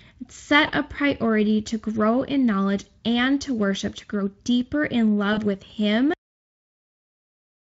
Set a priority to grow in knowledge and to worship, to grow deeper in love with Him,